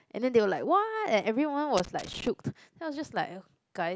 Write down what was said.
and then they were like what and everyone was like shooked then I was just like guys